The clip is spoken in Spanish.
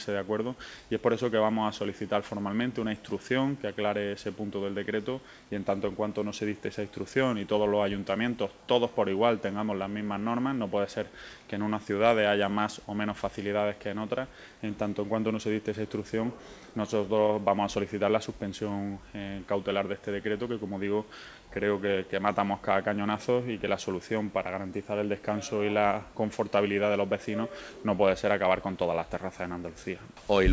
de acuerdo y es por eso que vamos a solicitar formalmente una instrucción que aclare ese punto del decreto y en tanto en cuanto no se diste esa instrucción y todos los ayuntamientos, todos por igual, tengamos las mismas normas, no puede ser que en unas ciudades haya más o menos facilidades que en otras, en tanto en cuanto no se diste esa instrucción, nosotros vamos a solicitar la suspensión eh, cautelar de este decreto que, como digo, creo que, que más matamos cada cañonazo y que la solución para garantizar el descanso y la confortabilidad de los vecinos no puede ser acabar con todas las terrazas en Andalucía. Hoy